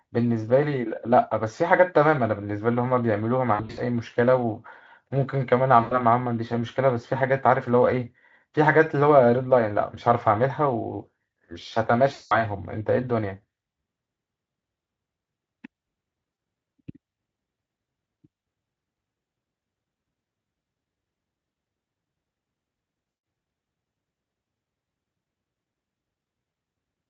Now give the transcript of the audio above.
بالنسبة لي لا بس في حاجات تمام انا بالنسبة لي هما بيعملوها ما عنديش اي مشكلة وممكن كمان اعملها معاهم ما عنديش اي مشكلة بس في حاجات عارف اللي هو ايه في حاجات اللي هو ريد لاين لا مش هعرف اعملها ومش هتماشى معاهم انت ايه الدنيا